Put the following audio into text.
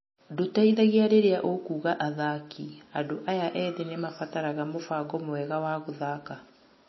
Ndũteithagia rĩrĩa ũkuaga athaki - andũ aya ethĩ nĩ mabataraga mũbango mwega of gũthaka.